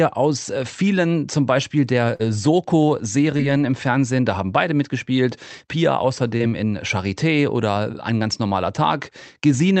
ihr aus äh, vielen, zum Beispiel der äh, Soko-Serien im Fernsehen. Da haben beide mitgespielt. Pia außerdem in Charité oder Ein ganz normaler Tag. Gesine